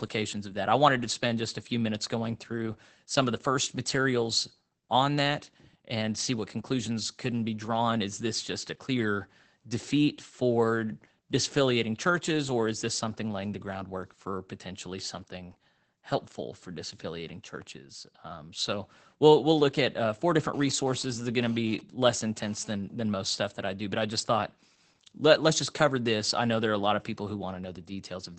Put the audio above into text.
implications of that? I wanted to spend just a few minutes going through some of the first materials on that and see what conclusions couldn't be drawn. Is this just a clear defeat for disaffiliating churches, or is this something laying the groundwork for potentially something helpful for disaffiliating churches? Um, so we'll we'll look at uh, four different resources. that are going to be less intense than than most stuff that I do, but I just thought let, us just cover this. I know there are a lot of people who want to know the details of